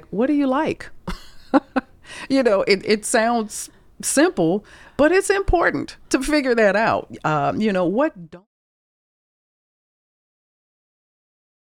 what do you like? you know, it, it sounds simple, but it's important to figure that out. Um, you know, what don't you like? What are you good at? What do other